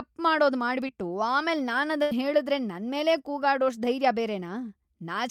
ತಪ್ಪ್ ಮಾಡೋದ್‌ ಮಾಡ್ಬಿಟ್ಟು ಆಮೇಲ್‌ ನಾನದ್ನ ಹೇಳುದ್ರೆ ನನ್ಮೇಲೇ ಕೂಗಾಡೋಷ್ಟು ಧೈರ್ಯ ಬೇರೆನಾ?! ನಾಚ್ಕೆ